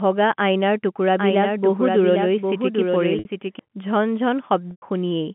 ভগা আইনাৰ টুকুৰা বিলাক বহুদূৰলৈ ছিটিকি পৰিল ঝন ঝন শব্দ শুনিয়েই